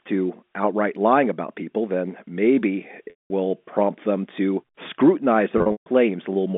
to outright lying about people, then maybe will prompt them to scrutinize their own claims a little more